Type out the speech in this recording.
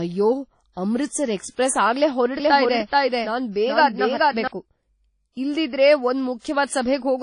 ಅಯ್ಯೋ! ಅಮೃತ್‌ಸರ್ ಎಕ್ಸ್‌ಪ್ರೆಸ್ ಆಗ್ಲೇ ಹೊರಡ್ತಾ ಇದೆ. ನಾನ್ ಬೇಗ ಅದ್ನ ಹತ್ಬೇಕು, ಇಲ್ದಿದ್ರೆ ಒಂದ್ ಮುಖ್ಯವಾದ್‌ ಸಭೆಗ್‌